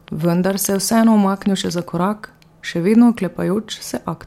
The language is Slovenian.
Vendar se je vseeno umaknil še za korak, še vedno oklepajoč se